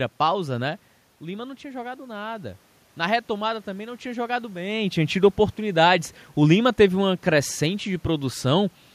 pausa, né? O Lima não tinha jogado nada. Na retomada também não tinha jogado bem, tinha tido oportunidades. O Lima teve uma crescente de produção